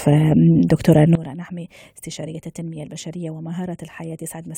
دكتورة نورة نحمي استشارية التنمية البشرية ومهارة الحياة يسعد